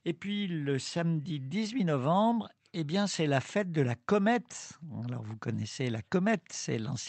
Et puis le samedi 18 novembre, eh bien, c'est la fête de la comète. Alors, vous connaissez la comète, c'est